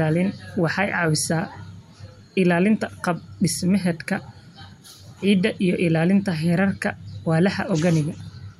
aan-ilaalin waxay caawisaa ilaalinta qaab-dhismeedka ciidda iyo ilaalinta heerarka walxaha organic.